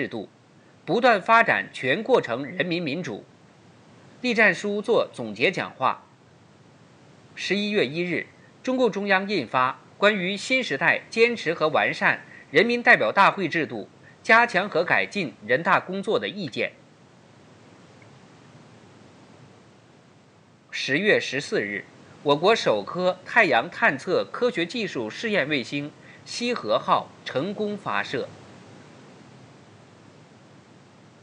度，不断发展全过程人民民主。栗战书作总结讲话。十一月一日，中共中央印发《关于新时代坚持和完善人民代表大会制度、加强和改进人大工作的意见》。十月十四日，我国首颗太阳探测科学技术试验卫星“羲和号”成功发射。